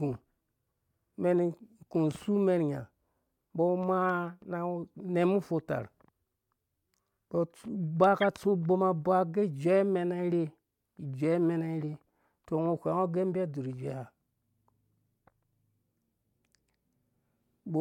umen uku usumen inya umbo amaa na anyɛmu upfu-tar umbɔ atsu ba ka tsu uboma abaage ijuɛmɛnairhe ijuɛmɛna irhe to ungo whwengago ugɛ umbi adzurh ijue ha